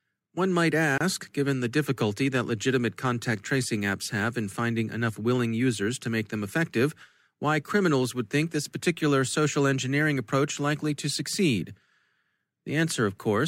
One might ask, given the difficulty that legitimate contact tracing apps have in finding enough willing users to make them effective, why criminals would think this particular social engineering approach likely to succeed. The answer, of course,